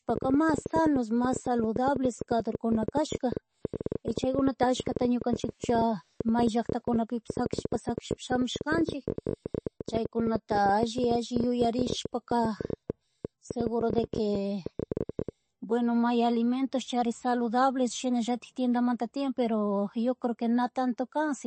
mas sanos, mas saludables kadurkunakashka y chaygunata ashkata ñukanchicha may llacktakunapipis saquishpa, saquishpa samushkanchik, chaykunata alli, alli yuyarishpa ka, seguro de que bueno may alimentos chari saludable, shinallatik tiendamanta tian, pero yo creo na tanto kan